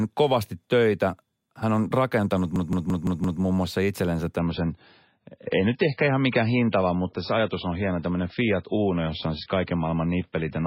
kovasti töitä. Hän on rakentanut muun muassa itsellensä tämmöisen, ei nyt ehkä ihan mikään hintava, mutta se ajatus on hieno, tämmöinen Fiat Uno, jossa on siis kaiken maailman nippelit ja